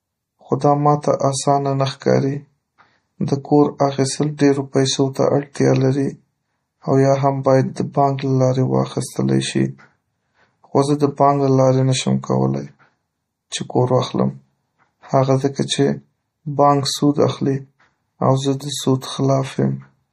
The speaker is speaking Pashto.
خو دا ما ته اسانه نه ښکاري. د کور اخیستل ډیرو پیسو ته اړتیا لري او یا هم باید د بانک له لاري واخستلی شی خو زه د بانک له لاری نشم کولای چې کور واخلم هغه ځکه چې بانک سود اخلي او زه د سود خلاف یم